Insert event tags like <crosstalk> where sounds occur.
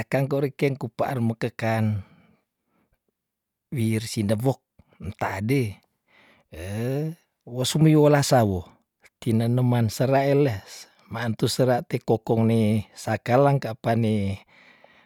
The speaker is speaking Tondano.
teakang kwa reken ku par mekekan wir si nebok entadih <hesitation> woh sumewi wolah sawu tineneman serael les ma antu sera te kokong ne sakalang ka pane